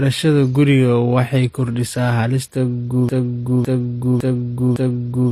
Beerashada gurigu waxay kordhisaa halista gudbinta